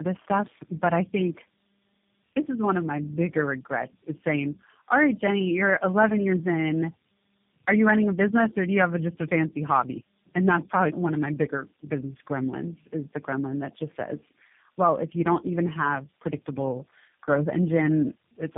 this stuff, but I think this is one of my bigger regrets is saying, "All right, Jenny, you're 11 years in. Are you running a business or do you have a, just a fancy hobby?" And that's probably one of my bigger business gremlins is the gremlin that just says, well, if you don't even have predictable growth engine, it's